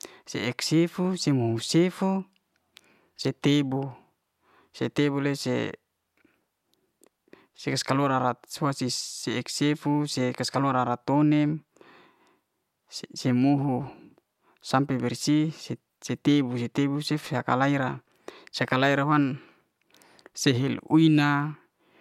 se ek sifu, se mo sifu se tebu se tebu le se se ke lo'larat suak'sif se es sefu, se es kaskaluar ra- ra to nem se'muhu sampe bersih se tebu, se tebu se haka'laya ra se heuw'na